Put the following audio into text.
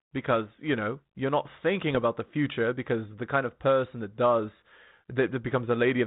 because, you know, you're not thinking about the future because the kind of person that does, that, that becomes a lady of